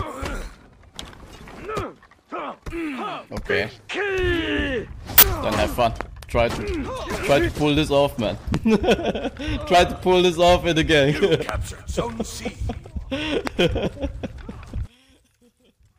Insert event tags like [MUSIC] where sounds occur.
Then have fun. Try to try to pull this off, man. [LAUGHS] try to pull this off in the game. [LAUGHS]